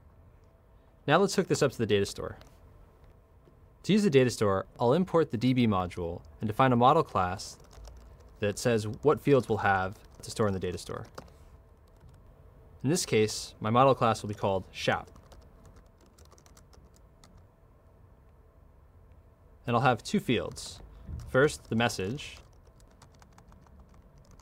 Now let's hook this up to the data store. To use the data store, I'll import the DB module and define a model class that says what fields we'll have to store in the data store. In this case, my model class will be called shout. And I'll have two fields. First, the message,